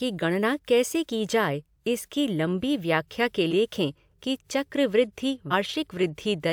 की गणना कैसे की जाए इसकी लंबी व्याख्या के देखें कि चक्रवृद्धि वार्षिक वृद्धि दर